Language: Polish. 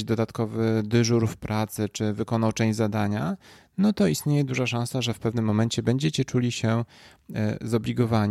dodatkowy dyżur w pracy, czy wykonał część zadania, no to istnieje duża szansa, że w pewnym momencie będziecie czuli się e, zobligowani